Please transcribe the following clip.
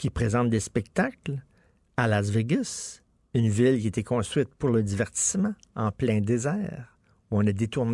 qui présente des spectacles à Las Vegas, une ville qui était construite pour le divertissement, en plein désert, où on a détourné